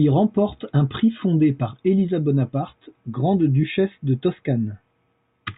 y remporte un prix fondé par Elisa Bonaparte, grande-duchesse de Toscane.